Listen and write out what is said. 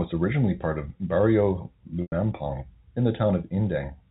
was originally part of Barrio Lumampong in the town of Indang.